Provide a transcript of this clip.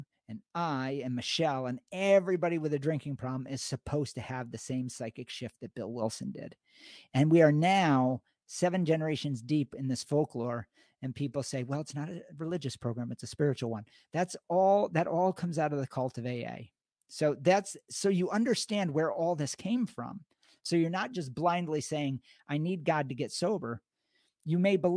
and I and Michelle and everybody with a drinking problem is supposed to have the same psychic shift that Bill Wilson did. And we are now seven generations deep in this folklore and people say well it's not a religious program it's a spiritual one that's all that all comes out of the cult of aa so that's so you understand where all this came from so you're not just blindly saying i need god to get sober you may